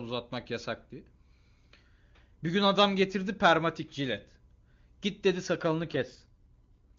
uzatmak yasak diye. Bir gün adam getirdi permatik jilet. Git dedi sakalını kes.